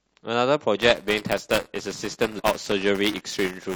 another project being tested is a system to out surgery